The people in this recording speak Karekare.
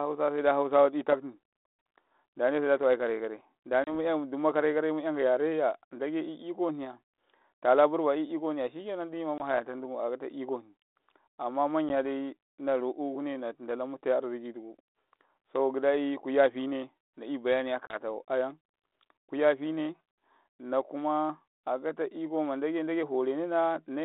da aikare kare ndane dumma kare-kare me yanka yareya ndagai i iko hni tala burba i iko hniya shikenan dumima muhaya tan tunku akata iko hni amma manya dai na. roukune nandalau mutai arziki tuku. Saba gidai kuyafine na 'ya bayani akatau a yami kuyafine nnakuma akata iko ma ndage ndage farenaya nnaima